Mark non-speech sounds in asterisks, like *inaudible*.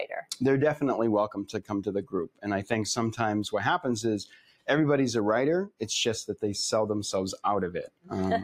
writer? They're definitely welcome to come to the group. And I think sometimes what happens is everybody's a writer, it's just that they sell themselves out of it. *laughs* Um,